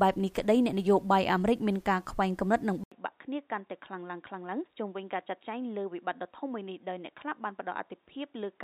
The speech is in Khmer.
បែបនេះក្តីអ្នកនយោបាយអាមេរិកមានការខ្វែងគំនិតនិងបែកបាក់គ្នាកាន់តែខ្លាំងឡើងខ្លាំងឡើងជុំវិញការចាត់ចែងលើវិបត្តិដ៏ធំមួយនេះដោយអ្នកខ្លះបានផ្ដល់អតិភិបលើក